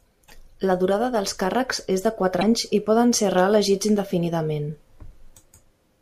La durada dels càrrecs és de quatre anys i poden ser reelegits indefinidament.